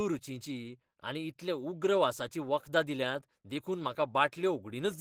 रूचीचीं आनी इतल्या उग्र वासाचीं वखदां दिल्यांत देखून म्हाका बाटल्यो उगडीनच